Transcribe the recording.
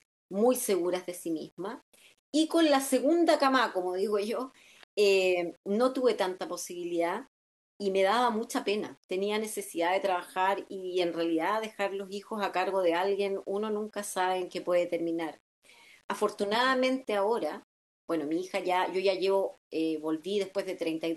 muy seguras de sí mismas. Y con la segunda cama, como digo yo, eh, no tuve tanta posibilidad y me daba mucha pena. Tenía necesidad de trabajar y en realidad dejar los hijos a cargo de alguien, uno nunca sabe en qué puede terminar. Afortunadamente ahora, bueno, mi hija ya, yo ya llevo, eh, volví después de 32